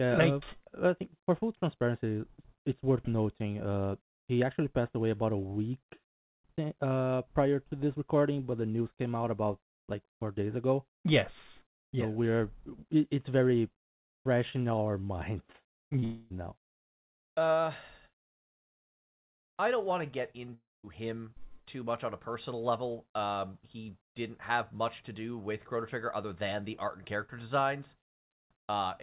yeah, like, uh, I think for full transparency, it's worth noting. Uh, he actually passed away about a week prior to this recording, but the news came out about like four days ago. Yes. Yeah. So we're it's very fresh in our minds yeah. now. Uh I don't want to get into him too much on a personal level. Um he didn't have much to do with Chrono Trigger other than the art and character designs. Uh